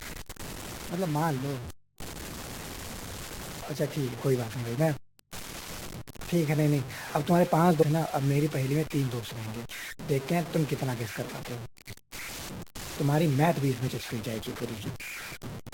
मतलब मान लो अच्छा ठीक है कोई बात नहीं भाई मैं ठीक है नहीं नहीं अब तुम्हारे पांच हैं ना अब मेरी पहेली में तीन दोस्त रहेंगे देखते हैं तुम कितना गेस कर पाते हो तुम्हारी मैथ भी इसमें जज करी जाएगी पूरी